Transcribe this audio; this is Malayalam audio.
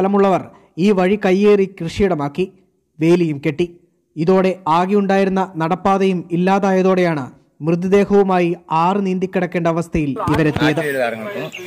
സ്ഥലമുള്ളവർ ഈ വഴി കയ്യേറി കൃഷിയിടമാക്കി വേലിയും കെട്ടി ഇതോടെ ആകെയുണ്ടായിരുന്ന നടപ്പാതയും ഇല്ലാതായതോടെയാണ് മൃതദേഹവുമായി ആറ് നീന്തിക്കിടക്കേണ്ട അവസ്ഥയിൽ ഇവരെത്തിയത്